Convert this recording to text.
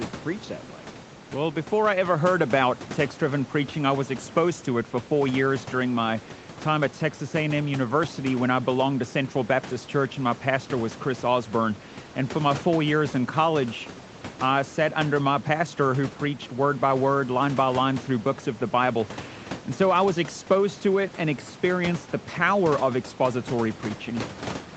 to preach that way? Well, before I ever heard about text-driven preaching, I was exposed to it for 4 years during my time at Texas A&M University when I belonged to Central Baptist Church and my pastor was Chris Osborne. And for my 4 years in college, I sat under my pastor who preached word by word, line by line through books of the Bible. And so I was exposed to it and experienced the power of expository preaching,